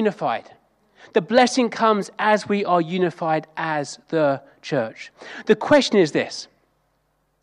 unified. The blessing comes as we are unified as the church. The question is this